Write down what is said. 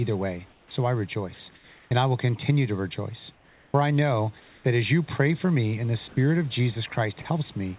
either way. So I rejoice, and I will continue to rejoice. For I know that as you pray for me and the Spirit of Jesus Christ helps me,